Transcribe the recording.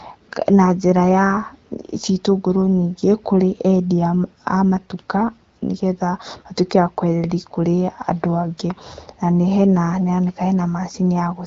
na njĩra ya itundũrũ nyingĩ kũrĩ endia amatuka nĩgetha matuĩke akwenderia kũrĩ andũ angĩ na hena macini ya